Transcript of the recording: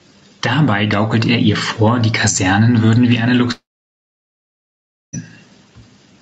Dabei gaukelt er ihr vor, die Kasernen würden wie eine luxuriöse